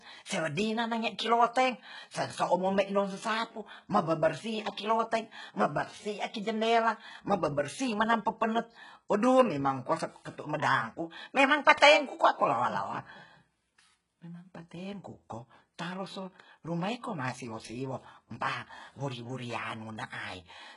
sewedi nanange kiloak te sasan omome no sesapu mebe bersih akiloteng mabersih mabersih aki jendelah mabebersih manampepenet oduh memang kose katu meda ku memang tatengku kolawa-lawa memang patem kuko taroso rumaiko masiwo siwo pa wori-wori yanu na ai